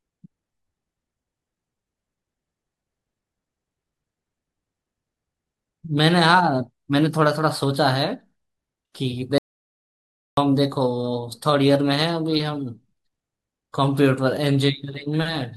मैंने हाँ मैंने थोड़ा थोड़ा सोचा है कि हम देखो थर्ड ईयर में है अभी हम कंप्यूटर इंजीनियरिंग में हैं।